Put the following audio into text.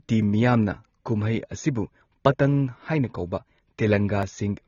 ꯃꯤꯌꯥꯝꯅ ꯀꯨꯝꯍꯩ ꯑꯁꯤꯕꯨ ꯄꯇꯪ ꯍꯥꯏꯅ ꯀꯧꯕ, ꯇꯦꯂꯪꯒꯥꯁꯤꯡ